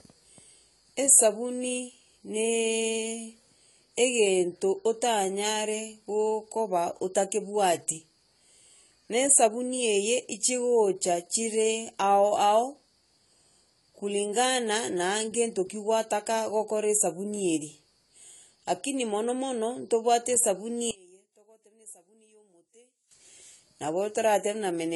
Esabuni naaaaa egento otanyare gookoba otakebwati. Na esabuni eye iche gocha chire ao ao kulingana naa gento ki gwataka gokora esabuni eria. Lakini mono mono ntobwate esabuni eye togotoba buna esabuni ya omote nabo toratebe muna